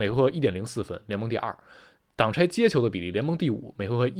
每回合一点零四分，联盟第二；挡拆接球的比例联盟第五，每回合一